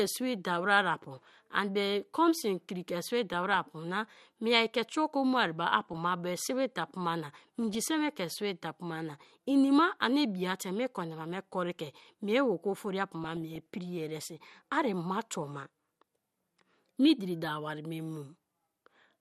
sib da wari afu, ani be konsib kei ke sibda wariapu na, mie ke tro-i ko mua-pu na bu sibi da-apu mana, minji se me ke si bi da-apu ma na, ina ma ani biete me kon nama me korie ke mieba-ku oforiapu mie priye eresi ari ma tuoma me diri dawo wari me mum;